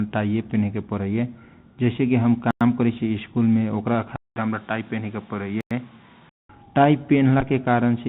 के टाई पेने के पराइए जैसे की हम काम करईसी स्कुल मे ओखरा खातिर हमरा टाई पेने के पराइए टाई पेनल। के कारण से